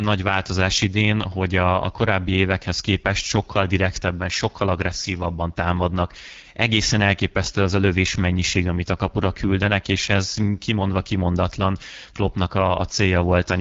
nagy változás idén, hogy a, a korábbi évekhez képest sokkal direktebben, sokkal agresszívabban támadnak. Egészen elképesztő az a lövés mennyiség, amit a kapura küldenek, és ez kimondva kimondatlan Kloppnak a, a célja volt a